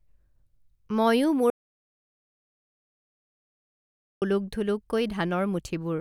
মইয়ো মোৰ সোলোক ঢোলোককৈ ধানৰ মুঠিবোৰ